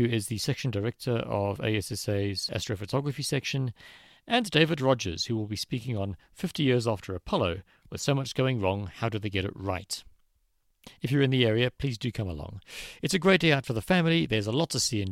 is the section director of ASSA's astrophotography section, and David Rogers, who will be speaking on 50 years after Apollo, with so much going wrong, how do they get it right? If you're in the area, please do come along. It's a great day out for the family, there's a lot to see and